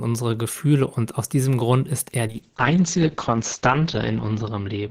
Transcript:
unsere Gefühle, und aus diesem Grund ist er die einzige Konstante in unserem Leben